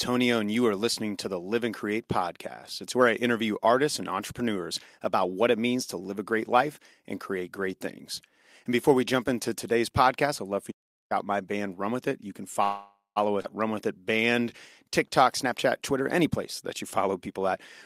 Antonio, and you are listening to the Live and Create podcast. It's where I interview artists and entrepreneurs about what it means to live a great life and create great things. And before we jump into today's podcast, I'd love for out my band Run With It. You can follow us Run With It Band, TikTok, Snapchat, Twitter, any place that you follow people at.